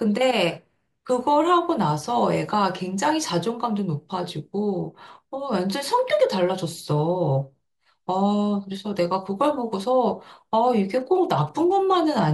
근데 그걸 하고 나서 애가 굉장히 자존감도 높아지고, 어, 완전 성격이 달라졌어. 어, 그래서 내가 그걸 보고서, 어, 이게 꼭 나쁜 것만은